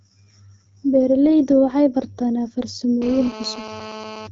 Beeraleydu waxay bartaan farsamooyin cusub.